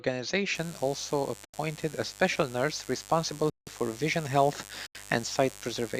organization also appointed a special nurse responsible for vision health and sight preservation.